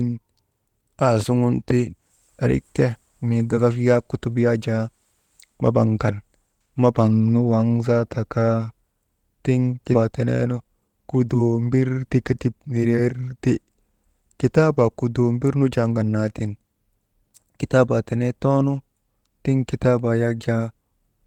aasuŋun ti, barik ke mii gagak yak kutup jee yak jaa mabaŋ kan, mabaŋ nu waŋ zaata kaa, tiŋ kitaabaa teneenu kudo mbir ti ketip nirer ti, kitaabaa kudo mbir nu jaa ŋanaatiŋ, kitaabaa tenee toonu tiŋ kitaabaa yak jaa